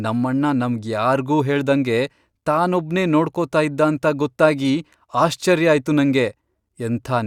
ನಮ್ಮಣ್ಣ ನಮ್ಗ್ ಯಾರ್ಗೂ ಹೇಳ್ದಂಗೆ ತಾನೊಬ್ನೇ ನೋಡ್ಕೋತಾ ಇದ್ದ ಅಂತ ಗೊತ್ತಾಗಿ ಆಶ್ಚರ್ಯ ಆಯ್ತು ನಂಗೆ. ಎಂಥ